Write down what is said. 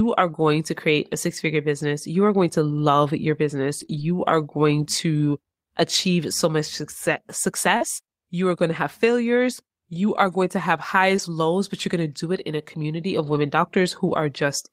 are going to create a six figure business. You are going to love your business. You are going to achieve so much success, You are going to have failures. You are going to have highs, lows, but you're going to do it in a community of women doctors who are just